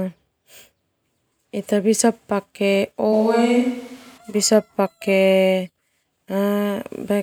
ita bisa pake oe bisa pake